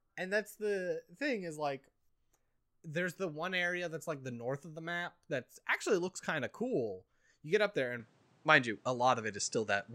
And that's the thing is like, there's the one area that's like the north of the map that actually looks kind of cool. You get up there, and mind you, a lot of it is still that